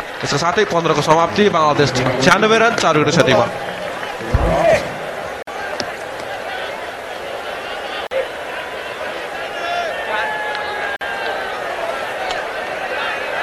यसका साथै पन्ध्रको समाप्ति बङ्गलादेश छ्यानब्बे रन चार विकेट क्षतिमा